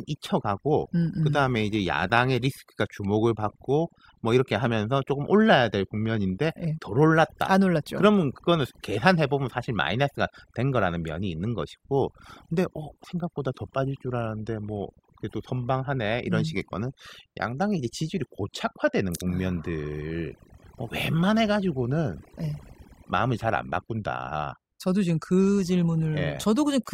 잊혀가고 음, 음. 그다음에 이제 야당의 리스크가 주목을 받고 뭐 이렇게 하면서 조금 올라야 될 국면인데 예. 덜 올랐다. 안 올랐죠. 그러면 그거는 계산해 보면 사실 마이너스가 된 거라는 면이 있는 것이고 근데 어 생각보다 더 빠질 줄 알았는데 뭐 그래도 선방하네 이런 음. 식의 거는 양당의 이제 지지율이 고착화되는 아. 국면들 아. 뭐 웬만해 가지고는 예. 마음을 잘 안 바꾼다. 저도 지금 그 질문을 예. 저도 그냥